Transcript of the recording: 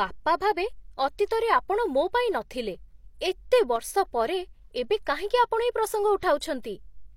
ବାପା ଭାବେ, ଅତୀତରେ ଆପଣ ମୋ ପାଇଁ ନଥିଲେ। ଏତେ ବର୍ଷ ପରେ ଏବେ କାହିଁକି ଆପଣ ଏ ପ୍ରସଙ୍ଗ ଉଠାଉଛନ୍ତି?